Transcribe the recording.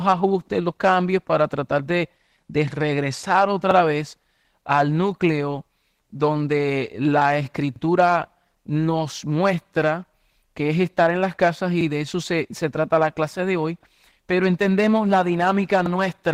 ajustes, los cambios para tratar de, regresar otra vez al núcleo donde la escritura nos muestra que es estar en las casas y de eso se, trata la clase de hoy, pero entendemos la dinámica nuestra